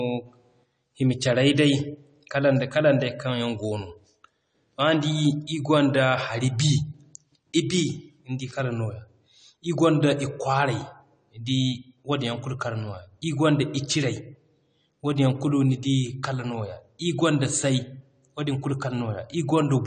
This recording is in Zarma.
hima carey day kalan da kalan day kaŋ yaŋ goono. To araŋ di ir gonda hari bi, i bi nidi kala nooya ir gonda i kwaarey nidi wadin yaŋ kulu kala nooya, ir gonda i ciray wadin yaŋ kulu nidi kala nooya, ir gonda i say, wadin yaŋ kulu kala nooya, ir gonda i